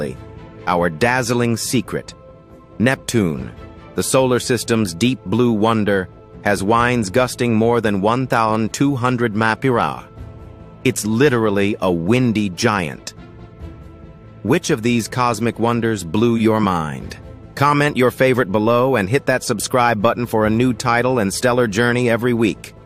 our dazzling secret. Neptune, the solar system's deep blue wonder, has winds gusting more than 1,200 mapira. It's literally a windy giant. Which of these cosmic wonders blew your mind? Comment your favorite below and hit that subscribe button for a new title and stellar journey every week.